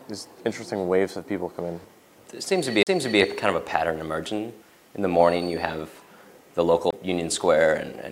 these interesting waves of people come in. There seems to be a kind of a pattern emerging. In the morning, you have the local Union Square and, and